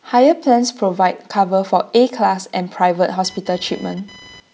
higher plans provide cover for A class and private hospital treatment